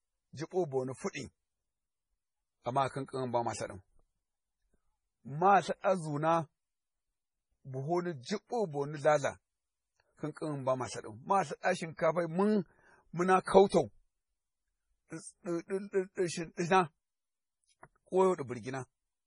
jubbun boni fudi, amma khin ƙhinghun ba ma lthaɗau, ma lthaɗa zuna buhu ni jubbi boni lhalha khin khinghum ba ma lthaɗau, ma lthaɗa shinkapai mun muna kautau shinɗina kuwayo ɗi burgina